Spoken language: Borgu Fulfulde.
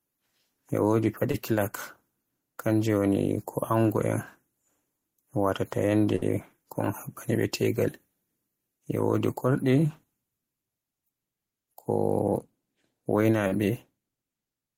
E godi faɗe chark kanjum woni ko ango'en ngatoto yannde ko un haɓɓani ɓe tegal. E wodi korɗe, ko waynaaɓe